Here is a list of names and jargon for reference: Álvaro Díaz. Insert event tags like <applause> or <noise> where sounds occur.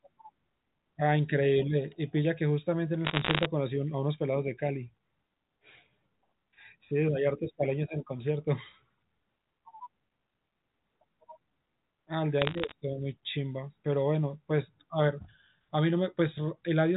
Ah, increíble. Y pilla que justamente en el concierto conocí un- a unos pelados de Cali. Sí, hay hartos caleños en el concierto. <laughs> Ah, el de Álvaro estuvo muy chimba. Pero bueno, pues, a ver. A mí no me, pues, el Eladio